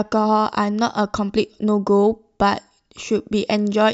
alcohol are not A complete no go but should be enjoyed